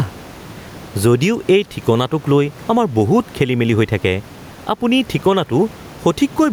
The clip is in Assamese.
যদিও এই ঠিকনাটোকলৈ আমাৰ বহুত খেলি-মেলি হৈ থাকে, আপুনি ঠিকনাটো সঠিককৈ